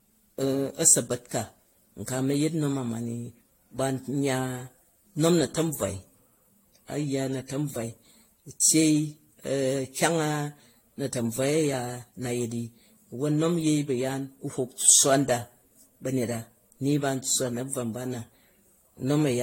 a̱ a̱sa̱bat ka a̱ yet non a naa mi ban yya, nom na̱ta̱nbvwai. A yya na̱ta̱nbvwai wwon tyyei kyang a na̱tanbvwai uya na yet ni. Wwon nom yei ba̱nyet a u̱ hok tsswa ndaa n ba na. Nom u̱